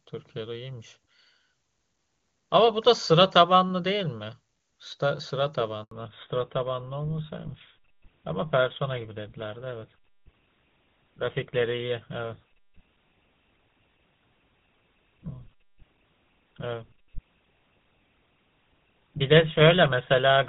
Türkiye'de iyiymiş. Ama bu da sıra tabanlı değil mi? Sta- sıra tabanlı. Sıra tabanlı olmasaymış. Ama persona gibi dediler de evet. Grafikleri iyi. Evet. Evet. Bir de şöyle mesela